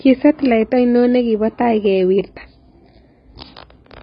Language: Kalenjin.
Ki satelite ainon ne ki po tai kewirta